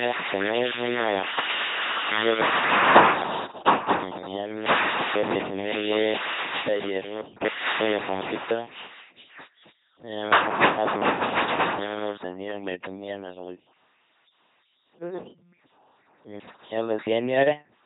nias tenewueji naa pee eyiolou aitumia laptop, kompita neeku lasima kwanza niyiolo aitumia ena toki yiolo sii eniare